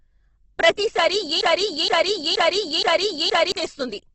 ప్రతిసారీ ఏం చిరాకేస్తుంది.